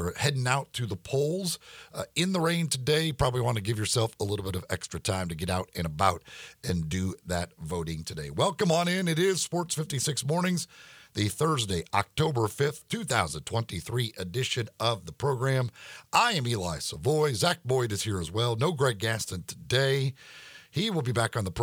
are heading out to the polls uh, in the rain today. Probably want to give yourself a little bit of extra time to get out and about and do that voting today. Welcome on in. It is Sports 56 Mornings the Thursday, October 5th, 2023 edition of the program. I am Eli Savoy. Zach Boyd is here as well. No Greg Gaston today. He will be back on the